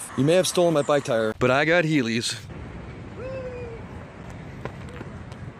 You may have stolen my bike tire, but I got Heelys.